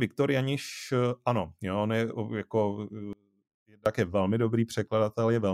Viktor Janiš, eh, ano, jo, on je jako eh, jednak je velmi dobrý překladatel, je